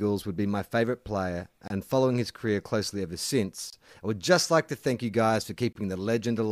Eagles would be my favourite player and following his career closely ever since. I would just like to thank you guys for keeping the legend